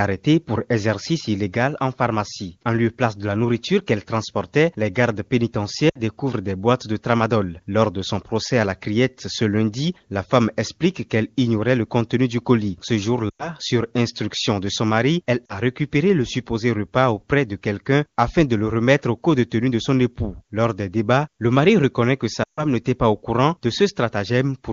arrêter pour exercice illégal en pharmacie. En lieu place de la nourriture qu'elle transportait, les gardes pénitentiaires découvrent des boîtes de tramadol. Lors de son procès à la criette ce lundi, la femme explique qu'elle ignorait le contenu du colis. Ce jour-là, sur instruction de son mari, elle récupéré le supposé repas auprès de quelqu'un afin de le remettre au co de tenue de son époux. Lors des débats, le mari reconnaît que sa femme n'était pas au courant de ce stratagème pour